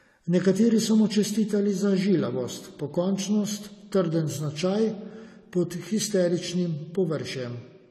Nekateri so mu čestitali za žilavost, pokončnost, trden značaj pod histeričnim površjem.